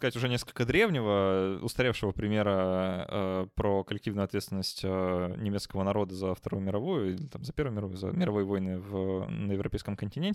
сказать, уже несколько древнего, устаревшего примера э, про коллективную ответственность э, немецкого народа за Вторую мировую, или там за Первую мировую, за мировые войны в, на европейском континенте,